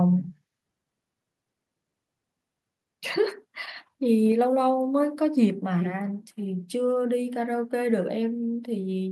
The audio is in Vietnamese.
không thì lâu lâu mới có dịp mà thì chưa đi karaoke được em thì